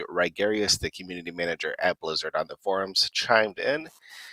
Rygarius, the community manager at Blizzard on the forums, chimed in. He